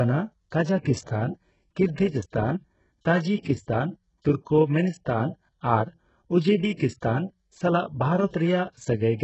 ᱠᱟᱱᱟ Kazakhstan, Kyrgyzstan, Tajikistan, Turkmenistan, ᱟᱨ Uzbekistan ᱥᱟᱞᱟᱜ ᱵᱷᱟᱨᱚᱛ ᱨᱮᱭᱟᱜ ᱥᱟᱹᱜᱟᱹᱭ